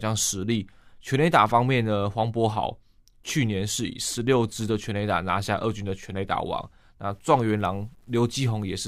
将实力。全垒打方面呢，黄博豪去年是以十六支的全垒打拿下二军的全垒打王。那状元郎刘基宏也是